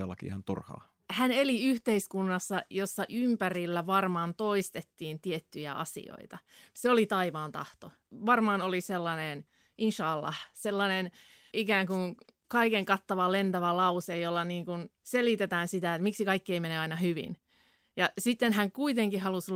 todellakin ihan turhaa. Hän eli yhteiskunnassa, jossa ympärillä varmaan toistettiin tiettyjä asioita. Se oli taivaan tahto. Varmaan oli sellainen – inshallah, sellainen ikään kuin kaiken kattava lentävä lause, jolla niin kuin selitetään sitä, että miksi kaikki ei mene aina hyvin. Ja sitten hän kuitenkin halusi